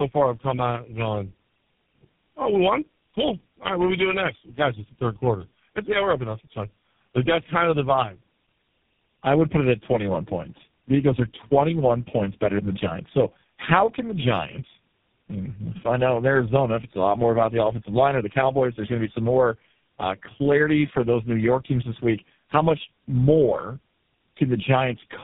far have come out and gone, oh, we won? Cool. All right, what are we doing next? Well, guys, it's the third quarter. That's, yeah, we're up enough. It's fine. Like, that's kind of the vibe. I would put it at 21 points. The Eagles are 21 points better than the Giants. So, how can the Giants, and we'll find out in Arizona if it's a lot more about the offensive line or the Cowboys, there's going to be some more – uh, clarity for those New York teams this week. How much more can the Giants cut